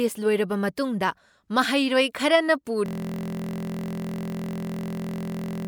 ꯂꯣꯏꯔꯕ ꯃꯇꯨꯡꯗ ꯃꯍꯩꯔꯣꯏ ꯈꯔꯅ ꯄꯨꯔꯤꯕ